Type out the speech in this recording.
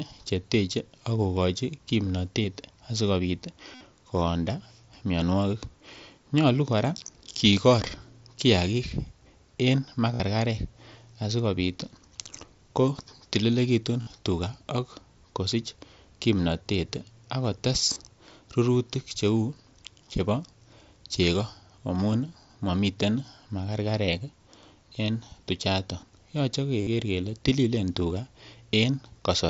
Che teche ak kogochi kimnatet asikobit koonda mianwogik nyolu kora kigor tuga en makarkarek asikobit ko tililegitun tuga ak kosich kimnatet ak kotes rurutik cheu chebo chego amun mamiten makarkarek en tuchato yoche keker kele tililen tuga en